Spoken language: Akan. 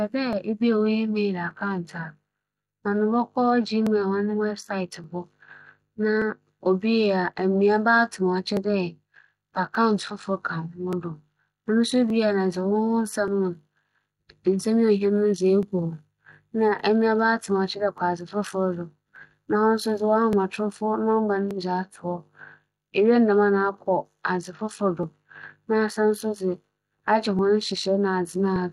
ekyir no ibotum dze edzi